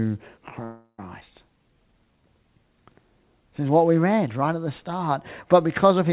Christ. This is what we read right at the start. But because of